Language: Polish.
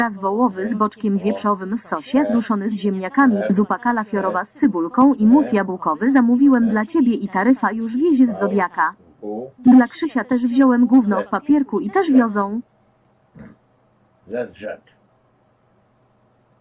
raz wołowy z boczkiem wieprzowym w sosie, duszony z ziemniakami, zupa kalafiorowa z cybulką i mus jabłkowy zamówiłem dla ciebie i taryfa już wiezie z Zodiaka. Dla Krzysia też wziąłem gówno w papierku i też wiozą. Z rzet.